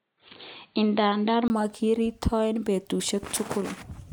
Idadan mokirirtoen betushek tugul.